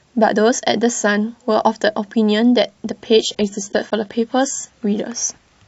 but those at The Sun were of the opinion that the page existed for the paper's readers